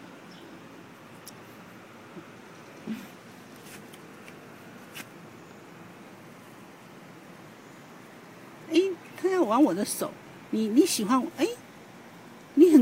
哎，他要玩我的手。你你喜欢我哎，你很